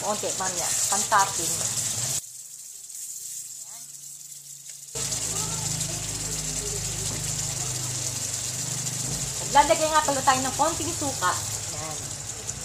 konti, mamaya. Pang-topping. Ayan. Lalagay nga pala tayo ng konting suka. Yan.